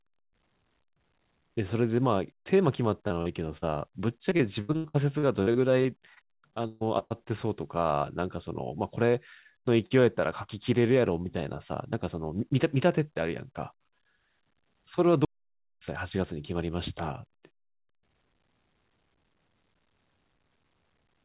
で、それでまあ、テーマ決まったのはいいけどさ、ぶっちゃけ自分の仮説がどれぐらい、あの、当たってそうとか、なんかその、まあこれの勢いやったら書き切れるやろみたいなさ、なんかその、み見た、見立てってあるやんか。それはど実際8月に決まりました。